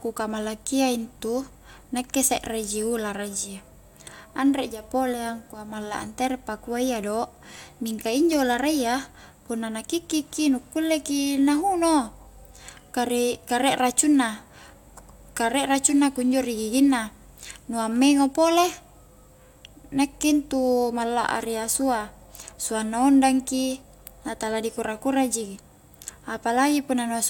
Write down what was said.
kamallakia intu nakke sekre ji, ulara ji, anre ja pole angkua malla ntere pakua iya do', mingka injo ulaera iya punna nakikki ki nu kulle ki na huno ka ri ka riek racunna ka riek racunna kunjo ri giginna nu ammengo pole nakke intu malla a ri asua, suang na ondang ki na tala di kura-kura ji apalagi punna nu asu